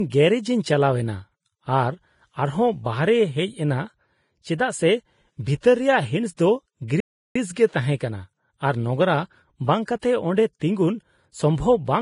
ᱜᱟᱨᱮᱡ ᱤᱧ ᱪᱟᱞᱟᱣ ᱮᱱᱟ ᱟᱨ ᱟᱨᱦᱚᱸ ᱵᱟᱦᱨᱮᱧ ᱦᱮᱡ ᱮᱱᱟ ᱪᱮᱫᱟᱜ ᱥᱮ ᱵᱷᱤᱛᱟᱹᱨ ᱨᱮᱭᱟᱜ ᱦᱤᱸᱥ ᱫᱚ ᱜᱨᱤᱥ ᱜᱮ ᱛᱟᱦᱮᱸᱠᱟᱱᱟ ᱟᱨ ᱱᱚᱝᱨᱟ ᱵᱟᱝ ᱠᱟᱛᱮ ᱚᱸᱰᱮ ᱛᱤᱸᱜᱩᱱ ᱥᱚᱢᱵᱷᱚᱵ ᱵᱟᱝ